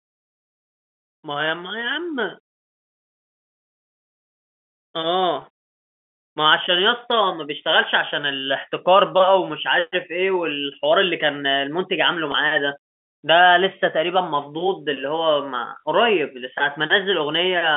ما هو يا عم اه ما عشان يا اسطى ما بيشتغلش عشان الاحتكار بقى ومش عارف ايه والحوار اللي كان المنتج عامله معاه ده ده لسه تقريبا مفضوض اللي هو ما قريب لساعة ما نزل اغنية